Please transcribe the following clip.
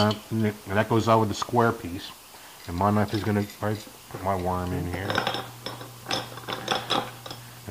the, in the, that goes out with the square piece. And my knife is going to, put my worm in here.